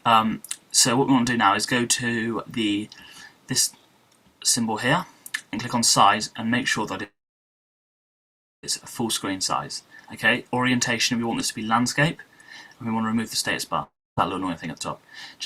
um, so what we want to do now is go to the this symbol here and click on size and make sure that it's full screen size. Okay, orientation, we want this to be landscape and we want to remove the status bar, that little annoying thing at the top.